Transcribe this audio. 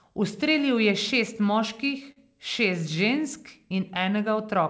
Ustrelil je šest moških, šest žensk in enega otroka.